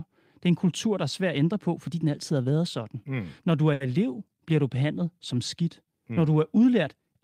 Det er en kultur, der er svær at ændre på, fordi den altid har været sådan. Mm. Når du er elev, bliver du behandlet som skidt. Mm. Når du er udlært,